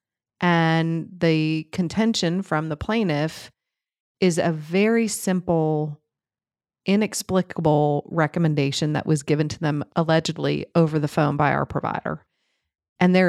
And the contention from the plaintiff is a very simple inexplicable recommendation that was given to them allegedly over the phone by our provider. And there